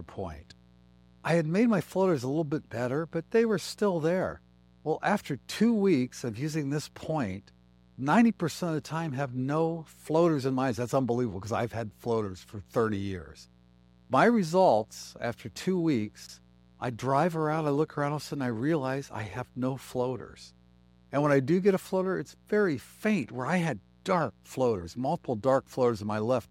point. I had made my floaters a little bit better, but they were still there. Well, after two weeks of using this point, 90% of the time have no floaters in my eyes. That's unbelievable because I've had floaters for 30 years. My results after two weeks, I drive around, I look around, all of a sudden I realize I have no floaters. And when I do get a floater, it's very faint where I had dark floaters, multiple dark floaters in my left